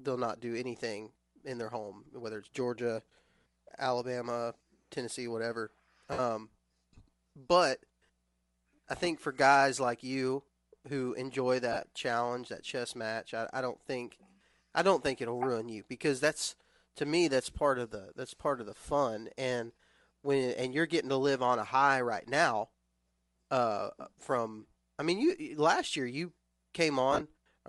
they'll not do anything in their home, whether it's Georgia, Alabama, Tennessee, whatever. Um, but I think for guys like you who enjoy that challenge, that chess match, I, I don't think I don't think it'll ruin you because that's to me that's part of the that's part of the fun and when and you're getting to live on a high right now uh, from I mean you last year you came on